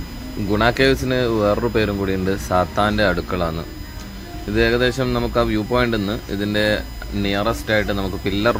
ഗുണ കേവ്സിന് വേറൊരു പേരും കൂടിയുണ്ട് സാത്താൻ്റെ അടുക്കള ഇത് ഏകദേശം നമുക്ക് ആ വ്യൂ പോയിന്റിൽ നിന്ന് ഇതിൻ്റെ നിയറസ്റ്റ് ആയിട്ട് നമുക്ക് പില്ലർ